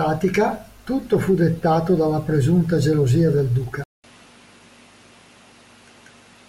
pratica, tutto fu dettato dalla presunta gelosia del duca.